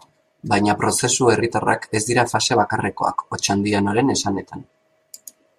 Baina prozesu herritarrak ez dira fase bakarrekoak, Otxandianoren esanetan.